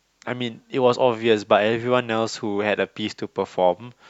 I mean it was obvious but everyone else who had a piece to perform